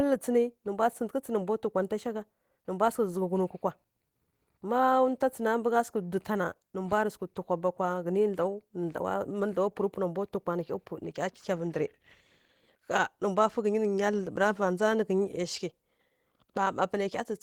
mǝlǝ tsǝnǝ, nǝ mbwa tsǝghǝtǝghǝ tsǝnǝ nǝ mbwa twi kwa ninta shagha, nǝ mbwa sǝghǝ zǝghǝ ghunǝkwi kwa, má nta tsǝna mbǝgha dwi ta na, nǝ mbwa sǝghǝ twi hwaba kwa ghǝni dlaw, nǝ dlaw ma dlawa purǝpu na nǝ hya pwi nǝ mbwa twi kwa nǝ hya cika vǝ ndǝrǝ. Ƙha nǝ mbwa fǝ ghǝnyi nǝ ya dlǝdlǝɓǝ ra vandza. Nǝ ghǝnyi ˈyashighǝ, ɓa mma panai hya tsǝtsǝghǝ